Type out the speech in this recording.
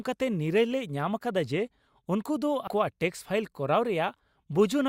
ᱠᱟᱛᱮ ᱱᱤᱨᱟᱹᱭ ᱞᱮ ᱧᱟᱢ ᱟᱠᱟᱫᱟ ᱡᱮ ᱩᱱᱠᱩ ᱫᱚ ᱟᱠᱚᱣᱟᱜ ᱴᱮᱹᱠᱥ ᱯᱷᱟᱭᱤᱞ ᱠᱚᱨᱟᱣ ᱨᱮᱭᱟᱜ ᱵᱩᱡᱩᱱ